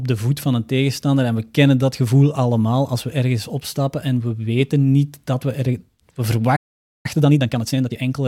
de voet van een tegenstander. En we kennen dat gevoel allemaal als we ergens opstappen en we weten niet dat we er, we verwachten dat niet, dan kan het zijn dat je enkel